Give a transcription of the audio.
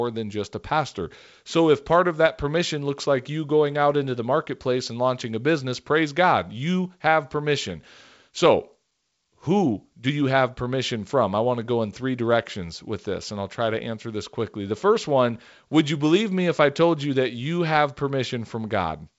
than just a pastor. So if part of that permission looks like you going out into the marketplace and launching a business, praise God, you have permission. So who do you have permission from? I want to go in three directions with this, and I'll try to answer this quickly. The first one Would you believe me if I told you that you have permission from God?